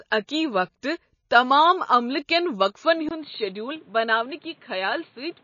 اکی وقتہٕ تمام عملہ کٮ۪ن وقفن ہنٛد شیڈول بناونہٕ کہ خیال سۭتۍ